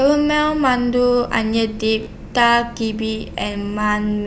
Onion Dip Dak and MI